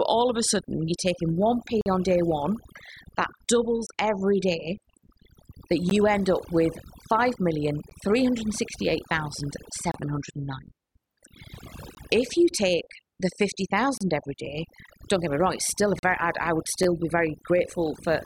all of a sudden you're taking 1p on day one, that doubles every day, that you end up with 5,368,709. If you take the 50,000 every day, don't get me wrong, it's still a very, I'd, I would still be very grateful for,